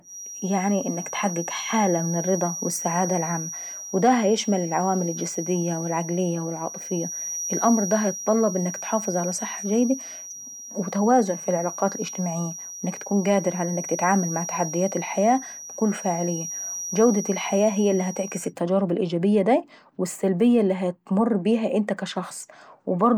يعني هو انك اتحقق حالة من السعادة ودا يشمل الجوانب العقلية والاجتماعية. الأمر دا بيتطلب من انك تحافظ على صحة جيدة وتوازن في العلاقات الاجتماعية. من انك تكون قادر تتعامل مع تحديات الحياة بكل فعالية وجودة الحياة هي اللي بتعكس الجوانب الابجابية داي والسلبية اللي هتمر بيها انت كشخص وبرضه